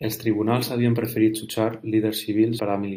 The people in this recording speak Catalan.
Els tribunals havien preferit jutjar líders civils, paramilitars